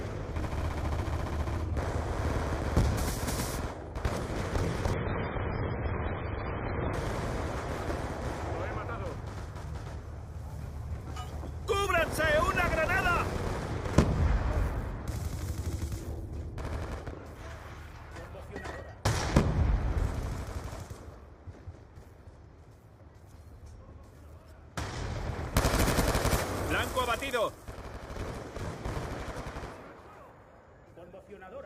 abatido. Conmocionadora.